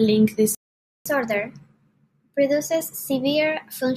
X-linked disorder, produces severe functional